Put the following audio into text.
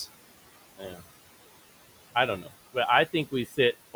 Yeah. I don't know. Well, I think we sit